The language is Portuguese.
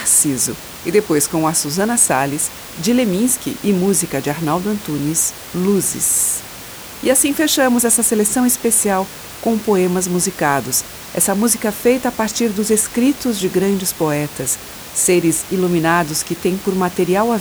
Narciso, e depois com a Susana Sales, de Leminski e música de Arnaldo Antunes, Luzes. E assim fechamos essa seleção especial com poemas musicados, essa música feita a partir dos escritos de grandes poetas, seres iluminados que têm por material a